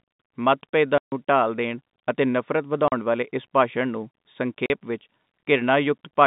ਮਤਭੇਦਾਂ ਨੂੰ ਢਾਲ ਦੇਣ ਅਤੇ ਨਫ਼ਰਤ ਵਧਾਉਣ ਵਾਲੇ ਇਸ ਭਾਸ਼ਣ ਨੂੰ ਸੰਖੇਪ ਵਿੱਚ ਘਿਰਣਾਯੁਕਤ